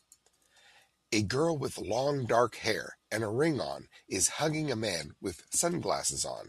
A girl with long dark hair and a ring on is hugging a man with sunglasses on